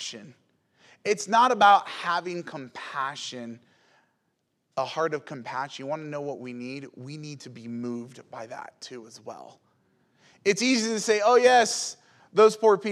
It's not about having compassion, a heart of compassion. You want to know what we need? We need to be moved by that too, as well. It's easy to say, oh, yes, those poor